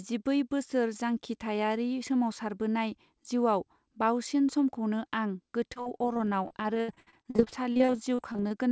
नैजिबै बोसोर जांखिथायारि सोमावसारबोनाय जिउयाव बावसिन समखौनो आं गोथौ अरनाव आरो जोबसालियाव जिउ खांनो गोनां